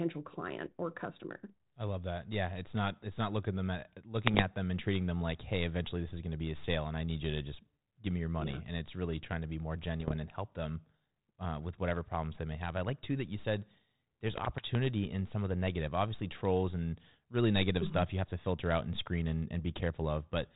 potential client or customer I love that. Yeah, it's not it's not looking them at looking at them and treating them like, hey, eventually this is going to be a sale, and I need you to just give me your money. Yeah. And it's really trying to be more genuine and help them uh, with whatever problems they may have. I like too that you said there's opportunity in some of the negative. Obviously, trolls and really negative mm-hmm. stuff you have to filter out and screen and, and be careful of. But